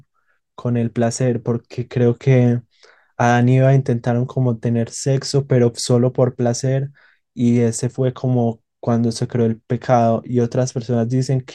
con el placer, porque creo que a Aniva intentaron como tener sexo, pero solo por placer, y ese fue como cuando se creó el pecado. Y otras personas dicen